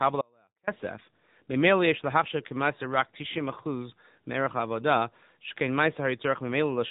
ממילא יש להחשב כמעשה רק 90% מערך העבודה, שכן מעשה ממילא